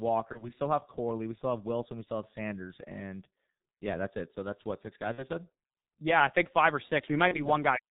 Walker, still have Corley, we still have Wilson, we still have Sanders, and yeah, that's it. So that's what six guys said. Yeah, I think five or six. We might one guy